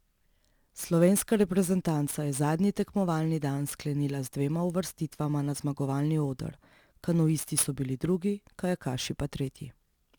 Slovenska reprezentanca je zadnji tekmovalni dan sklenila z dvema uvrstitvama na zmagovalni oder, kanuisti so bili drugi, kajakaši pa tretji.